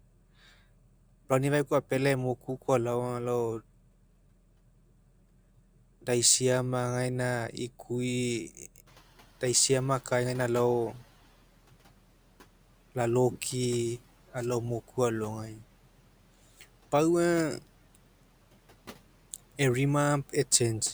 brown river'ai koa apealai moku koa alao aga alao daisiama gaina ikui daisiama akaegaina alao laloko alao moku alogai. Pau aga erima e'changei